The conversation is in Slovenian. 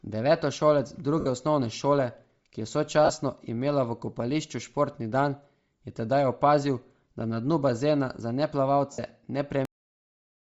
Devetošolec druge osnovne šole, ki je sočasno imela v kopališču športni dan, je tedaj opazil, da na dnu bazena za neplavalce nepremično